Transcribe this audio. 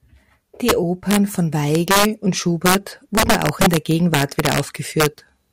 Die Opern von Weigl und Schubert wurden auch in der Gegenwart wieder aufgeführt.